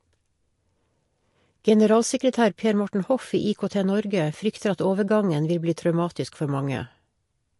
Generalsekretær Per Morten Hoff i IKT-Norge frykter at overgangen vil bli traumatisk for mange.